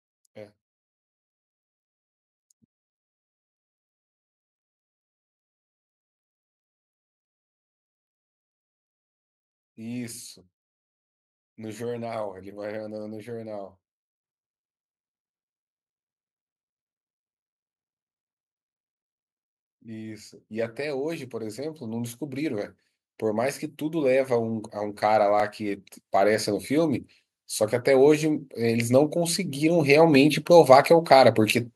é, isso, no jornal, ele vai andando no jornal. Isso. E até hoje, por exemplo, não descobriram, velho. Por mais que tudo leva a um, a um cara lá que aparece no filme, só que até hoje eh, eles não conseguiram realmente provar que é o cara, porque